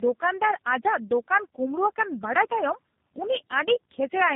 ᱫᱳᱠᱟᱱᱫᱟᱨ ᱟᱡᱟᱜ ᱫᱳᱠᱟᱱ ᱠᱩᱢᱵᱲᱩ ᱟᱠᱟᱱ ᱵᱟᱰᱟᱭ ᱛᱟᱭᱚᱢ ᱩᱱᱤ ᱟᱹᱰᱤᱭ ᱠᱷᱮᱪᱲᱟ